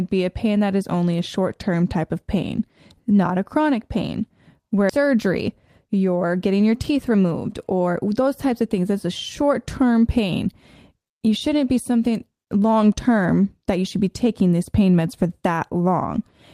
would be a pain that is only a short term type of pain, not a chronic pain where surgery, you're getting your teeth removed, or those types of things. That's a short term pain. You shouldn't be something long term that you should be taking these pain meds for that long.